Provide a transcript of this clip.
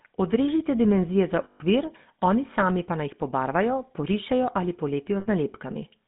Odrežite dimenzije za okvir, oni sami pa naj jih pobarvajo, porišejo ali polepijo z nalepkami.